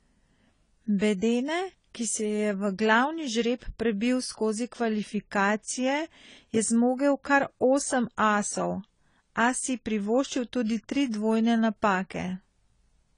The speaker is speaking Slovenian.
Bedene, ki se je v glavni žreb prebil skozi kvalifikacije, je zmogel kar osem asov, a si privoščil tudi tri dvojne napake.